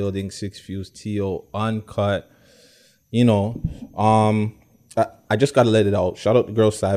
building, Six views. T.O. Uncut. You know, um, I, I just gotta let it out. Shout out to Girl Savvy,